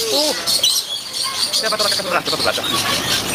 Uh. Oh. Mi ha fatto la cacca sul braccio, qua sul braccio. I